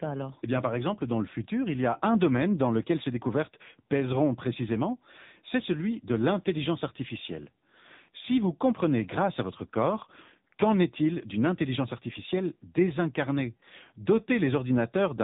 ça alors Eh bien, par exemple, dans le futur, il y a un domaine dans lequel ces découvertes pèseront précisément, c'est celui de l'intelligence artificielle. Si vous comprenez grâce à votre corps Qu'en est-il d'une intelligence artificielle désincarnée Doter les ordinateurs